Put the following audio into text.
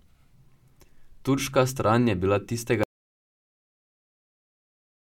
Turška stran je bila tistega